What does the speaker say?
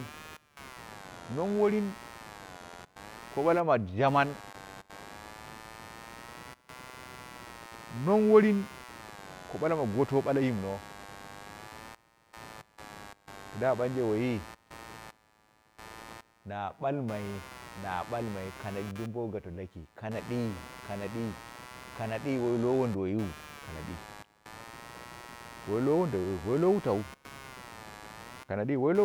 non worin ko ɓala ma jamau, nong worin ko bala mu goto bale yimno, kɨda banje waiye na balmai, na balmai kanadi dim boto gato laki kanadi, kanadi, kanadi wailo wuuduwaiwu kanadi, woilowuduɗaiu kanadi woilo